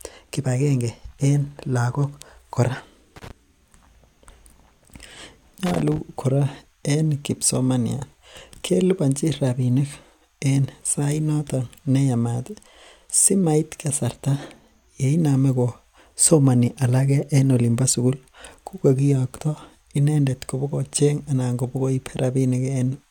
kipagenge eng' lakok kora nyolu kora en kipsomaninik kelipanji rapinik en sainoto neyamat simait kasarta ne inamei kosomani alake en olinbo sukul ko kakiyokto inendet kobikochenu anan kobikoib rapinik en